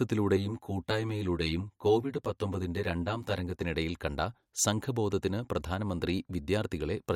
പങ്കാളിത്തത്തിലൂടെയും കൂട്ടായ്മയിലൂടെയും കോവിഡ് പത്തൊമ്പതിന്റെ രണ്ടാം തരംഗത്തിനിടയിൽ കണ്ട സംഘബോധത്തിനു പ്രധാനമന്ത്രി വിദ്യാർത്ഥികളെ